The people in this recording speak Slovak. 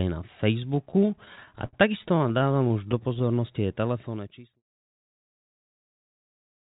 aj na Facebooku. A takisto vám dávam už do pozornosti je telefónne číslo 048 381